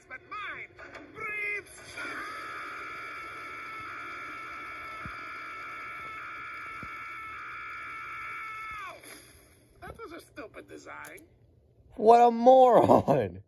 but mine, That was a stupid design. What a moron!